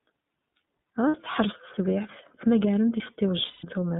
Xas teḥṛes teswaɛt ttmagaren-d ifeṭṭiwjen tumert,